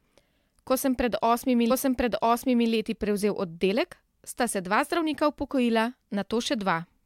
Ko sem pred osmimi leti prevzel oddelek, sta se dva zdravnika upokojila, nato še dva.